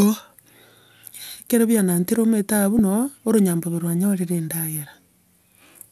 ororo. Ekero bianantire omaete abwo no o oronyambobe rwanyorire endagera.